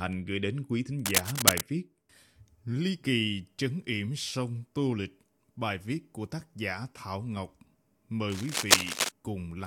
hạnh gửi đến quý thính giả bài viết Ly kỳ trấn yểm sông Tô Lịch, bài viết của tác giả Thảo Ngọc. Mời quý vị cùng